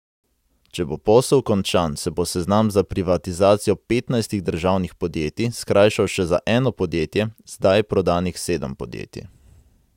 Če bo posel končan, se bo seznam za privatizacijo petnajstih državnih podjetij skrajšal še za eno podjetje, zdaj je prodanih sedem podjetij.